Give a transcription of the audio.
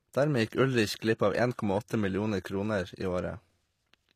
Dermed gikk Ullrich glipp av 1,8 millioner kroner i året.